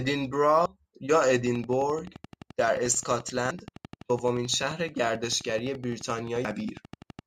ادینبرا یا ادینبورگ در اسکاتلند دومین شهر گردشگری بریتانیای کبیر